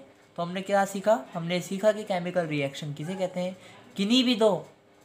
तो हमने क्या सीखा हमने सीखा कि केमिकल रिएक्शन किसे कहते हैं किन्हीं भी दो